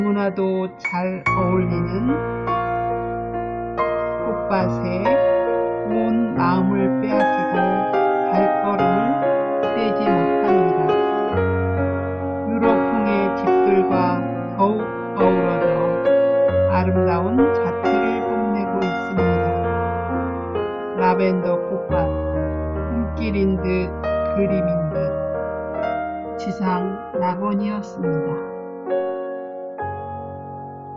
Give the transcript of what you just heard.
너무나도 잘 어울리는 꽃밭에 온 마음을 빼앗 아 그과 더욱 어우러져 아름다운 자태를 뽐내고 있습니다. 라벤더 꽃밭, 꿈길인 듯 그림인 듯 지상 낙원이었습니다.